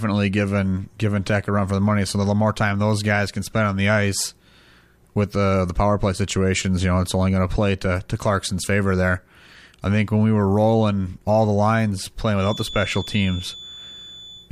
definitely given given Tech a run for the money. So the more time those guys can spend on the ice with the the power play situations, you know, it's only going to play to to Clarkson's favor there. I think when we were rolling all the lines playing without the special teams,